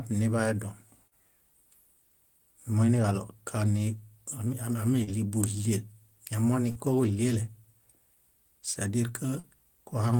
nibaedom. Moiniġaɭo kani a- a- ámiɭibuɭiel, ñamoni kóġuɭiele sardirk